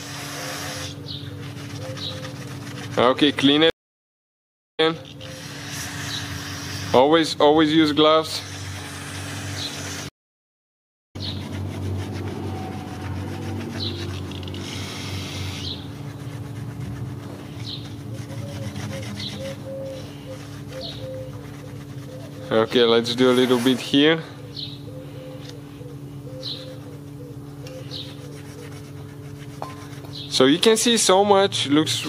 okay clean as can Always, always use gloves. Okay, let's do a little bit here. So you can see so much, looks